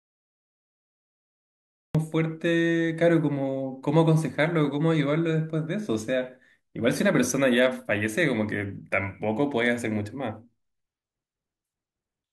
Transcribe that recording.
fuerte, claro, como cómo aconsejarlo, cómo ayudarlo después de eso. O sea, igual si una persona ya fallece, como que tampoco puedes hacer mucho más.